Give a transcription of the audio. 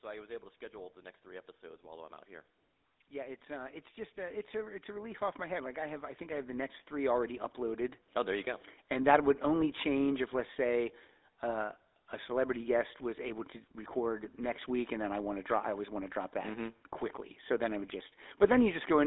I was able to schedule the next three episodes while I'm out here. Yeah, it's uh, it's just a, uh, it's a it's a relief off my head. Like I have, I think I have the next three already uploaded. Oh, there you go. And that would only change if, let's say, uh, a celebrity guest was able to record next week, and then I want to drop. I always want to drop that mm-hmm. quickly. So then I would just. But then you just go